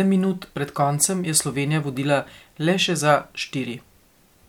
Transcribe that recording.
minut pred koncem je Slovenija vodila le še za štiri.